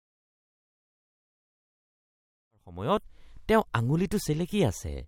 চাওকচোন। টকাখিনি হিচাপ কৰাৰ সময়ত তেওঁ আঙুলিটো চেলেকি আছে।